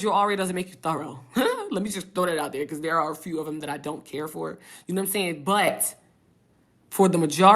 you're RA doesn't make you thorough. Let me just throw that out there because there are a few of them that I don't care for. You know what I'm saying? But for the